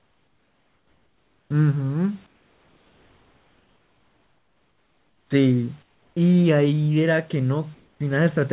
Ujú, Sí, y ahí era que no, que unas estrategias